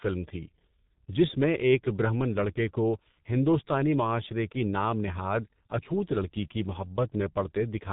film تھی جس میں ایک برہمن لڑکے کو ہندوستانی معاشرے کی نام نہاد اچھوت لڑکی کی محبت میں پڑتے دکھایا